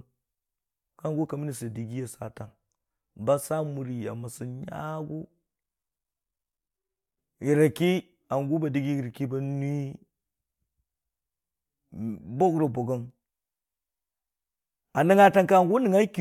kə hangʊ ka mənni a dəgi a swetang, da swe amuri a məsɨ nyagʊ yəri ki hangʊ ba dəgyi a muri ki ba nʊi bʊgrə-bʊggəng, a nəngnga tang kə hangʊ nəngnga